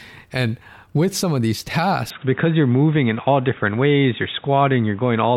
And with some of these tasks, because you're moving in all different ways, you're squatting, you're going all